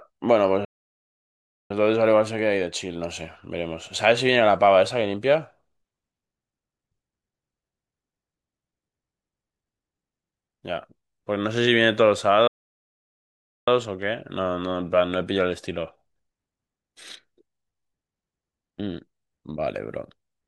bueno, pues entonces al igual se queda ahí de chill, no sé, veremos. ¿Sabes si viene la pava esa que limpia? Ya. Pues no sé si viene todos los sábados o qué. No, no, en plan, no he pillado el estilo. Mm, Vale, bro.